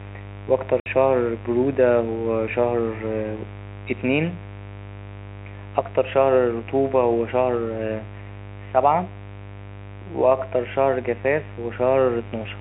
وأكتر شهر برودة هو شهر أتنين، أكتر شهر رطوبة هو شهر سبعة، وأكتر شهر جفاف هو شهر أتناشر